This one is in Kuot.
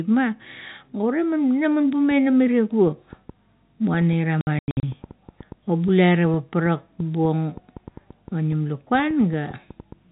neipma, urea inara man bumenam mirie kup. Muana iramani o bulai na paparak buong, onim lukuan ga